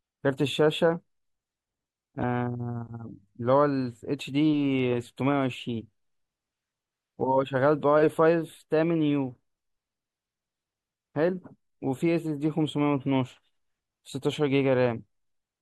كارت الشاشه آه اللي هو ال اتش دي 620 وهو شغال بأي 5 8 يو حلو وفي اس اس دي 512 16 جيجا رام